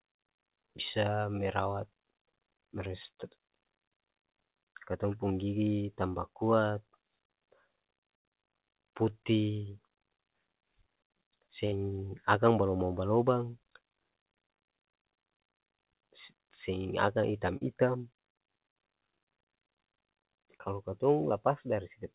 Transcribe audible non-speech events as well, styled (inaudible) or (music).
bisa merawat (hesitation) katong pung gigi tamba kuat, puti seng akang balobang-balobang se seng akang itam-itam kalo katong lapas dari sikat